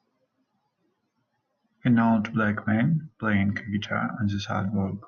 An old black man, playing a guitar on the sidewalk.